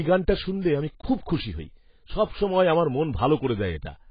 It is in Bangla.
গানটা শুনলে আমি খুব খুশি হই। সবসময় আমার মন ভালো করে দেয় এটা।